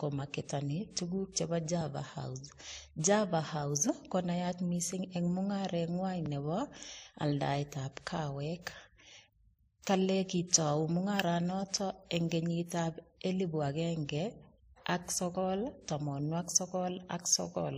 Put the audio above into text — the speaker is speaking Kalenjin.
komarketani tukuk chebo java house, java house konayat mising eng mungareng'wai nebo aldaetab kawek. kale kitou mung'anotok eng kenyitab elipu agenge ak sogol tamanuk sogol ak sogol.